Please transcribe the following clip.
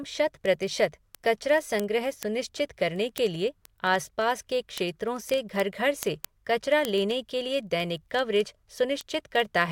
शतप्रतिशत कचरा संग्रह सुनिश्चित करने के लिए आसपास के क्षेत्रों से घर घर से कचरा लेने के लिए दैनिक कवरेज सुनिश्चित करता